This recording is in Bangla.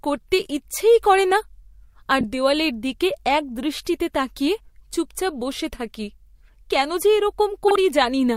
করতে ইচ্ছেই করে না আর দেওয়ালের দিকে একদৃষ্টিতে তাকিয়ে চুপচাপ বসে থাকি, কেন যে এরকম করি জানি না।